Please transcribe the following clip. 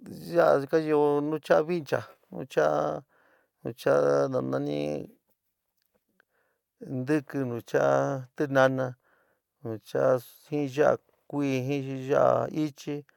ya'a chi ka yeó ntucha'á vincha ntucha'a ntucha'a nanani ntɨki, ntucha'a tinaná, ntucha' jin yaa kui ji yaá ichi